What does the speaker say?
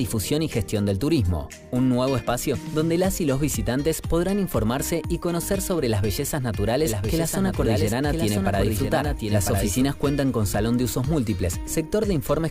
difusión y gestión del turismo, un nuevo espacio donde las y los visitantes podrán informarse y conocer sobre las bellezas naturales que la zona cordillerana tiene para disfrutar. Las oficinas cuentan con salón de usos múltiples, sector de informes